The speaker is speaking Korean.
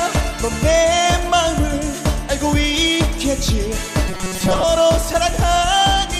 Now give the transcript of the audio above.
넌내 마음을 알고 있겠지 우리 서로 사랑하